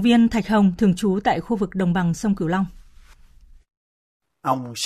viên Thạch Hồng thường trú tại khu vực đồng bằng sông Cửu Long. Ông